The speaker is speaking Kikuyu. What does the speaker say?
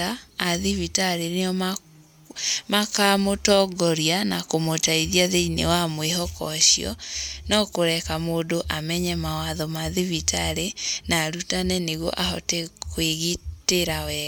a thibitarĩ, rĩrĩa makamũtongoria na kũmũteithia thĩinĩ wa mwĩhoko ũcio, no kũreka mũndũ amenye mawatho ma thibitarĩ na arutane nĩguo ahote kũĩgitĩra